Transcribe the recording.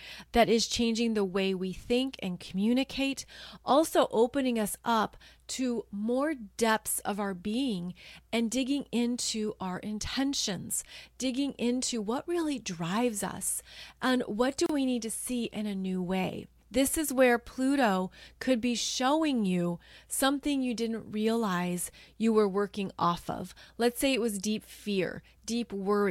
that is changing the way we think and communicate, also opening us up to more depths of our being and digging into our intentions, digging into what really drives us and what do we need to see in a new way. This is where Pluto could be showing you something you didn't realize you were working off of. Let's say it was deep fear, deep worry,